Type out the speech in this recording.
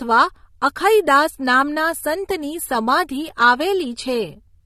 અથવા અખઈદાસ નામના સંતની સમાધિ આવેલી છે.